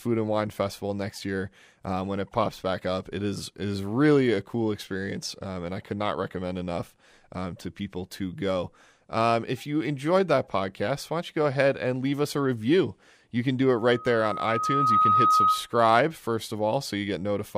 Food and Wine Festival next year um, when it pops back up. It is it is really a cool experience, um, and I could not recommend enough um, to people to go. Um, if you enjoyed that podcast, why don't you go ahead and leave us a review? You can do it right there on iTunes. You can hit subscribe, first of all, so you get notified